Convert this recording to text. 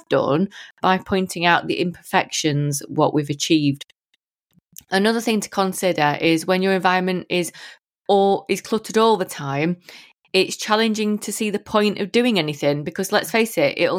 done by pointing out the imperfections, what we've achieved. Another thing to consider is when your environment is or is cluttered all the time, it's challenging to see the point of doing anything because let's face it, it'll